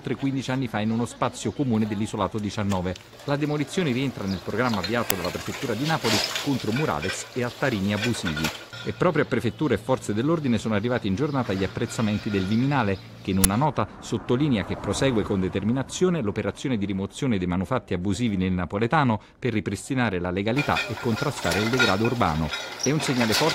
oltre 15 anni fa in uno spazio comune dell'isolato 19. La demolizione rientra nel programma avviato dalla prefettura di Napoli contro murales e altarini abusivi e proprio a prefettura e forze dell'ordine sono arrivati in giornata gli apprezzamenti del Viminale che in una nota sottolinea che prosegue con determinazione l'operazione di rimozione dei manufatti abusivi nel napoletano per ripristinare la legalità e contrastare il degrado urbano. È un segnale forte